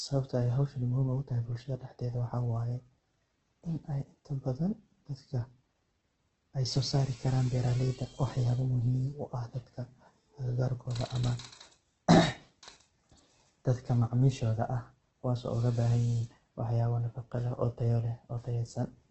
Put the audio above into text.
Sawabta ee howshaan muhiim ogutahay bulshada dhexdeda waxa waye inii dadka ey sosari karaan beraleyda waxyabo muhiim uah dadka agagarko ama dadka macamishoda kowaso ogabahanyihin waxyabo tayo leeh oo nafaqeysan.